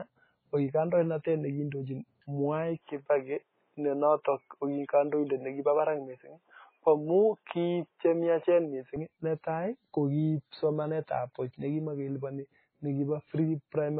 nekiboo mwai kibaki ko kiib chemnyachen missing ii netai kiib somanet ab buch nekibakelipani nekipoo free primary